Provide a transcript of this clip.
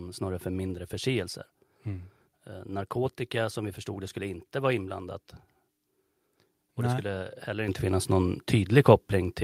snarare för mindre förseelser. Mm. Eh, narkotika som vi förstod det skulle inte vara inblandat och Nej. det skulle heller inte finnas någon tydlig koppling